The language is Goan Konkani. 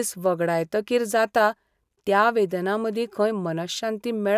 वगडायतकीर जाता त्या वेदनांमदीं खंय मनःशांती मेळत